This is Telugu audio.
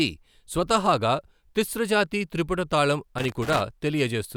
స్వతహాగా తిస్ర జతి త్రిపుట తాళం అని కూడా తెలియజేస్తుంది.